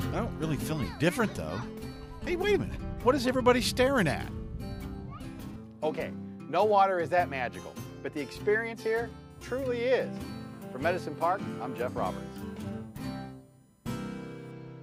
I don't really feel any different, though. Hey, wait a minute. What is everybody staring at? Okay, no water is that magical, but the experience here truly is. From Medicine Park, I'm Jeff Roberts.